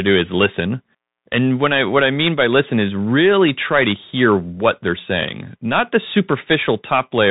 do is listen and when i what i mean by listen is really try to hear what they're saying not the superficial top layer